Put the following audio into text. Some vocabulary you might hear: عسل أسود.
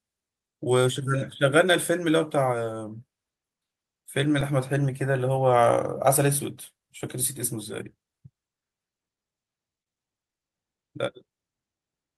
وشغلنا الفيلم اللي هو بتاع آه، فيلم لأحمد حلمي كده اللي هو عسل أسود مش فاكر نسيت اسمه ازاي